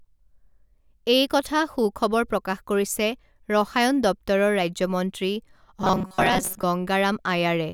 এইকথা সুখবৰ প্ৰকাশ কৰিছে ৰসায়ন দপ্তৰৰ ৰাজ্যমন্ত্ৰী হংসৰাজ গংগাৰাম আয়াৰে